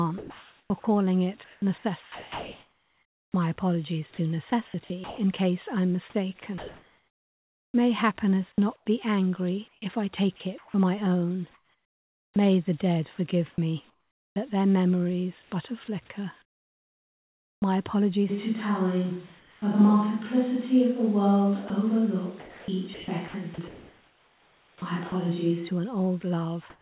chance for calling it necessity. My apologies to necessity in case I'm mistaken. May happiness not be angry if I take it for my own. May the dead forgive me that their memories but a flicker. My apologies to time for the multiplicity of the world overlooked each second. My apologies to an old love